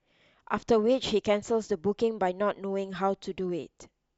after which he cancels the booking by not knowing how to do it